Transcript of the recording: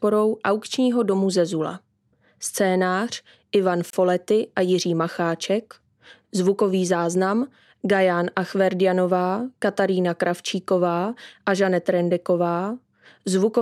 podporou aukčního domu Zezula. Scénář Ivan Folety a Jiří Macháček, zvukový záznam Gajan Achverdianová, Katarína Kravčíková a Žanet Rendeková, zvuková